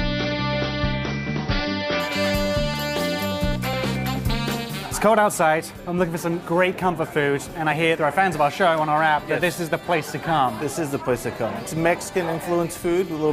It's cold outside, I'm looking for some great comfort food, and I hear there are fans of our show on our app yes. that this is the place to come. This is the place to come. It's Mexican influenced food, a little